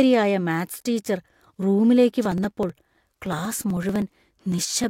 Maths teacher‍ റൂമിലേക്ക് വന്നപ്പോൾ class മുഴുവൻ നിശ്ശബ്ദമായി.